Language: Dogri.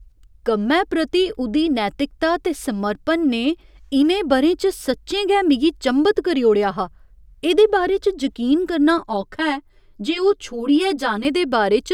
कम्मै प्रति उ'दी नैतिकता ते समर्पण ने इ'नें ब'रें च सच्चें गै मिगी चंभत करी ओड़ेआ हा, एह्दे बारे च जकीन करना औखा ऐ जे ओह् छोड़ियै जाने दे बारे